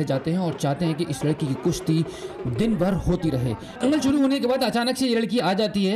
जाते हैं और चाहते हैं कि इस लड़की की कुश्ती दिन भर होती रहे दंगल शुरू होने के बाद अचानक से ये लड़की आ जाती है